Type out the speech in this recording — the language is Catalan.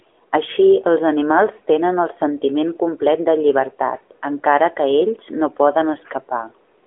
Així els animals tenen el sentiment complet de llibertat, encara que ells no poden escapar.